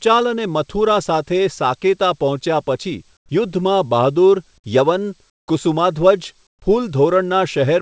પંચાલ અને મથુરા સાથે સાકેતા પહોંચ્યા પછી, યુદ્ધમાં બહાદુર, યવન, કુસુમાધ્વજ, ફૂલ ધોરણના શહેર